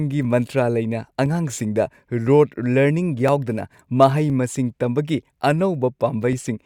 ꯃꯟꯇ꯭ꯔꯥꯂꯩꯅ ꯑꯉꯥꯡꯁꯤꯡꯗ rote learning ꯌꯥꯎꯗꯅ ꯃꯍꯩ-ꯃꯁꯤꯡ ꯇꯝꯕꯒꯤ ꯑꯅꯧꯕ ꯄꯥꯝꯕꯩꯁꯤꯡ